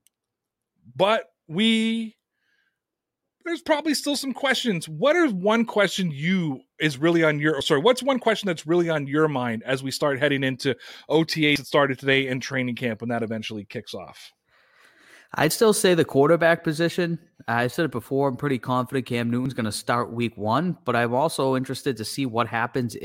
but we there's probably still some questions. What is one question you is really on your or sorry, what's one question that's really on your mind as we start heading into OTAs that started today and training camp when that eventually kicks off? I'd still say the quarterback position. I said it before. I'm pretty confident Cam Newton's going to start week one, but I'm also interested to see what happens